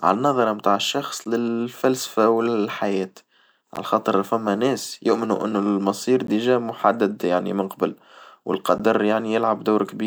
عالنظرة متاع الشخص للفلسفة وللحياة، على خاطر فما ناس يؤمنوا إن المصير دجا محدد يعني من قبل، والقدر يعني يلعب دور كبير